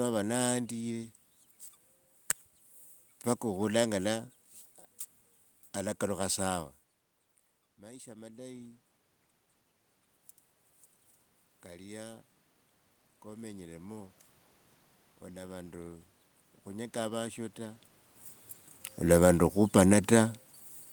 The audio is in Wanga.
wava niyandile paka khula enga lwa- a- alakalukha sawa maisha malayi kalia komenyilemo olavande. Kkhunyeka avasho ta olavanende khupana ta,